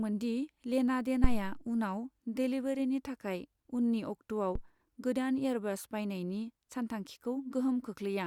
दि लेना देनाया उनाव डिलीबरिनि थाखाय उननि अक्ट'आव गोदान एयरबस बायनायनि सानथांखिखौ गोहोम खोख्लैया।